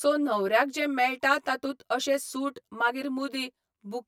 so न्हवऱ्याक जें मेळटा तातूंत अशें सूट मागीर मुदी, बुके